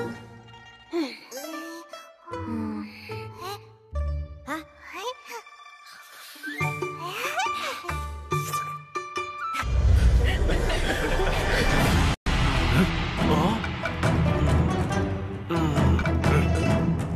Hmph!